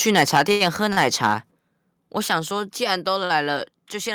去奶茶店喝奶茶。我想说，既然都来了，就先